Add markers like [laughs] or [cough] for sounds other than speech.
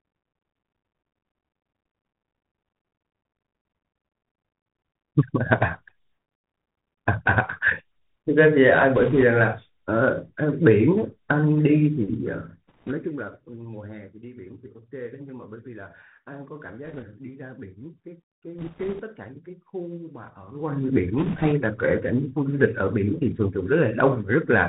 [laughs] thực ra thì anh bởi vì rằng là ờ, à, biển á, anh đi thì ờ, nói chung là ừ, mùa hè thì đi biển thì ok đó nhưng mà bởi vì là anh có cảm giác là đi ra biển cái cái cái tất cả những cái khu mà ở quanh biển hay là kể cả những khu du lịch ở biển thì thường thường rất là đông và rất là